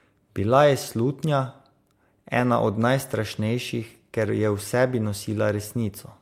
Bila je slutnja, ena od najstrašnejših, ker je v sebi nosila resnico.